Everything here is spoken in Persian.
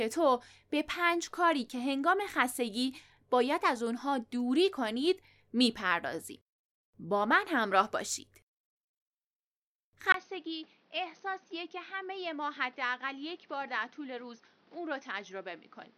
تو به پنج کاری که هنگام خستگی باید از اونها دوری کنید میپردازیم. با من همراه باشید. خستگی احساسیه که همه ما حداقل یک بار در طول روز اون رو تجربه میکنیم.